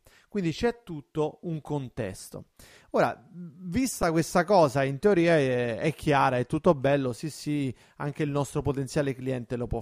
Quindi c'è tutto un contesto. Ora, vista questa cosa, in teoria è, è chiara, è tutto bello, sì sì, anche il nostro potenziale cliente lo può